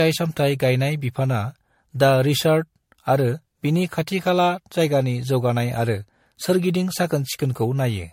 फिथाइ-सामथाइ गायनाय बिफानआ दा रिसॉर्ट आरो बिनि खाथिखाला जायगानि जौगानाय आरो सोरगिदिं साखोन-सिखोनखौ नायो।